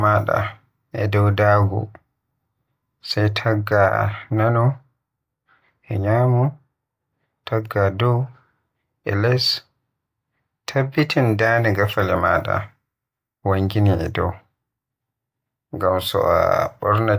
maada e dow daago, sai tagga naano e ñyaamo, tagga dow e les. tabbitin dande ngafale maada wangini e dow, ngam so a bornaake,